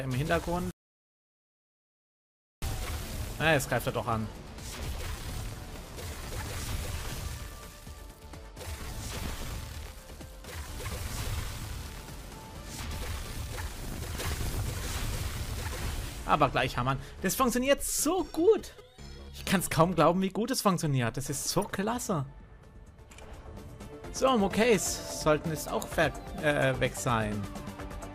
im Hintergrund. Na, jetzt greift er doch an. Aber gleich hammern. Das funktioniert so gut. Ich kann es kaum glauben, wie gut es funktioniert. Das ist so klasse. So, Mokays sollten jetzt auch äh, weg sein.